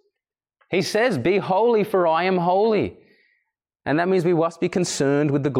He says, Be holy, for I am holy. And that means we must be concerned with the